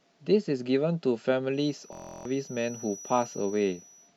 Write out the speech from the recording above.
this is given to families servicemen who pass away